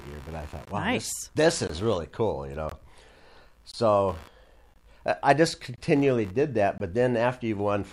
year, but I thought, wow, nice. this, this is really cool, you know. So I just continually did that. But then after you've won